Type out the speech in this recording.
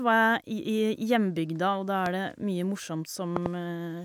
var jeg i i hjembygda, og da er det mye morsomt som